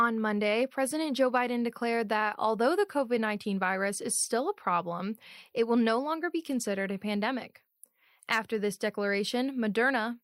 On Monday, President Joe Biden declared that although the COVID 19 virus is still a problem, it will no longer be considered a pandemic. After this declaration, Moderna,